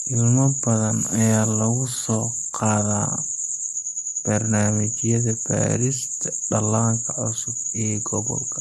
Ilmo badan ayaa lagu soo qaadaa barnaamijyada baarista dhallaanka cusub ee gobolka.